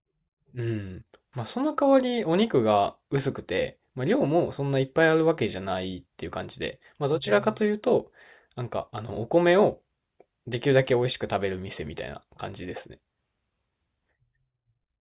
うん。まあ、その代わりお肉が薄くて、まあ、量もそんないっぱいあるわけじゃないっていう感じで、まあ、どちらかというと、なんか、あの、お米をできるだけ美味しく食べる店みたいな感じですね。